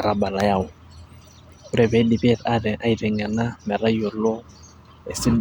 olarabal ayau. ore pee idipi aitengena netayiolo esidano